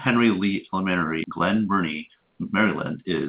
Henry Lee Elementary Glen Burnie, Maryland is